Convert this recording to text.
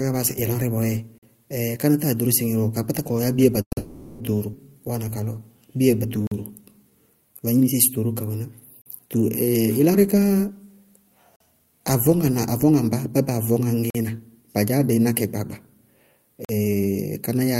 kakaá baa yáa sɩ ɩlárɩñ bɔɔyɛ ɛɛ káná táa ɖorosi ŋírɛ ɔɔ, ka kpáta wɛɛyá biya batooro kalɔ, biya batooro, vagnimisé sɩtooro wáana kalɔ, vagnimisé sɩtooroó ka wɛná too ɩlárɩñ ká, avɔñŋana avɔñŋaŋbaá, bábaáa vɔñŋá ŋíína, badzaá dɩí nákɛ gbaagba, káná yáa